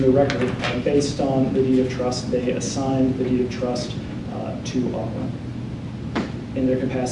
the record, uh, based on the deed of trust, they assigned the deed of trust uh, to Ocwen in their capacity